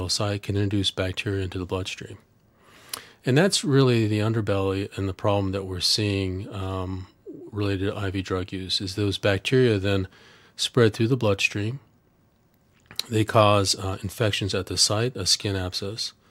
site can introduce bacteria into the bloodstream. And that's really the underbelly and the problem that we're seeing um, related to IV drug use is those bacteria then spread through the bloodstream. They cause uh, infections at the site, a skin abscess.